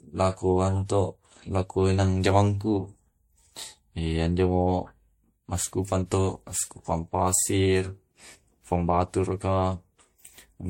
laku an to laku eng jamangku e anjomo maskupang to masskupang pasir, pambaturaka,